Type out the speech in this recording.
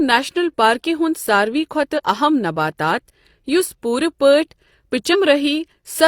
national پارکہِ ہُنٛد ساروٕے کھۄتہٕ اَہَم نباتات یُس پوٗرٕ پٲٹھۍ پچمرہی